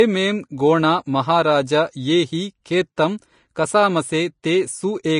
ಮೇಂ ಗೋಣಾ ಮಹಾರಾಜ ಯೇ ಹಿ ಖೇತ್ತಂ ಕಸಾಮಸೇ ತೇ ಸುಏಕೋ